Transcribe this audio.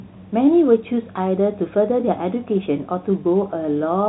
many will choose either to further their education or to go a long